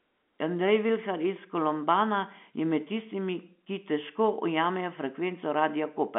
Andrej Vilhar iz Kolombana je med tistimi, ki težko ujamejo frekvenco Radia Koper.